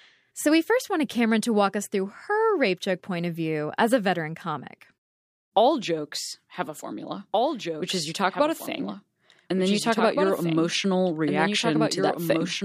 So we first wanted Cameron to walk us through her rape joke point of view as a veteran comic. All jokes have a formula, which is you talk about a thing, and then you talk about your emotional reaction to that thing.